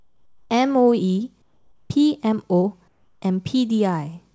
M O E P M O and P D I